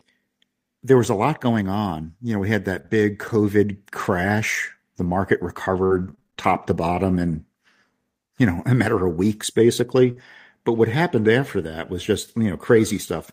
there was a lot going on. You know, we had that big COVID crash, the market recovered top to bottom in, you know, a matter of weeks, basically. But what happened after that was just, you know, crazy stuff